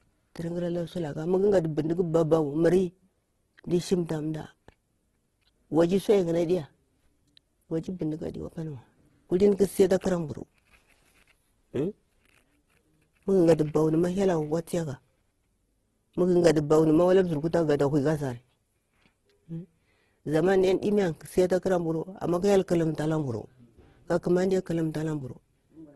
turinkhar ala sulaka nda shimda mda waci sham suyaryir ni aɗiya wasi bindiga adiwa kulini ƙa si ata ƙaramburu tunga ghafa baunima hyelaga akwa tsiyaga muga ghati bauni ma mazir kuta ga ga huyi kazani aman da dimi an si ata ƙaramburu amma ka kyel ƙalumtalambu ƙamande ƙalumtalamburu